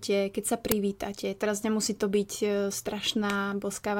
keď sa privítate. Teraz nemusí to byť e, strašná boskávačka,